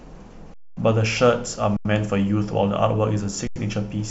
but the shirts are meant for youth while the artwork is A signature piece